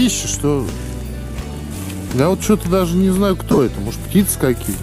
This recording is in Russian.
что... Я вот что-то даже не знаю, кто это. Может, птицы какие?